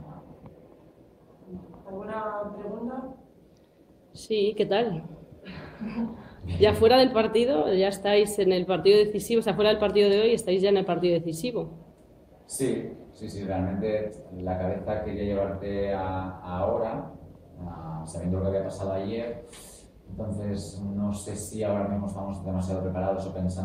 ¿Alguna pregunta? Sí, ¿qué tal? ya fuera del partido, ya estáis en el partido decisivo, o sea, fuera del partido de hoy estáis ya en el partido decisivo. Sí, sí, sí, realmente la cabeza quería llevarte a, ahora, sabiendo lo que había pasado ayer. Entonces, no sé si ahora mismo estamos demasiado preparados o pensando